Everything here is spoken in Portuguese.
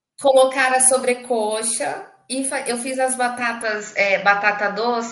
colocar a sobrecoxa. E fa- eu fiz as batatas, é, batata doce